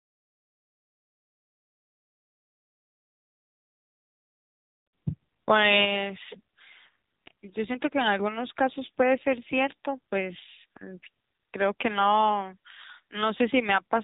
Pues yo siento que en algunos casos puede ser cierto, pues mm, creo que no, no sé si me ha